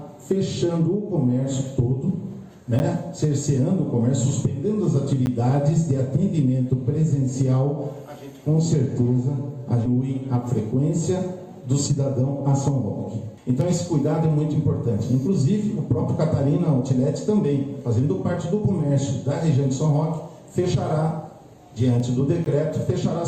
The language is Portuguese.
fechando o comércio todo né, cerceando o comércio, suspendendo as atividades de atendimento presencial, com certeza, a gente diminui a frequência do cidadão a São Roque. Então esse cuidado é muito importante. Inclusive, o próprio Catarina Outlet também, fazendo parte do comércio da região de São Roque, fechará, diante do decreto, fechará as